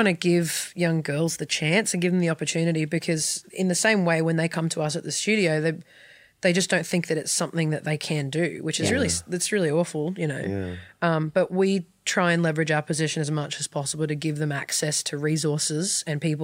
to give young girls the chance and give them the opportunity because, in the same way, when they come to us at the studio, they they just don't think that it's something that they can do, which is yeah. really that's really awful, you know. Yeah. Um, but we try and leverage our position as much as possible to give them access to resources and people